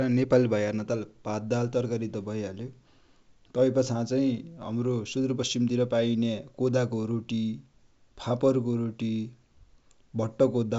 नेपालि भ​एको नाताले भात दाल तरकारि त भैहाल्यो। तै पछा चाइ हमरो सुदुरपस्चिम तिर पाइने कोदाको रोटि, फापर को रोटी, भट्ट को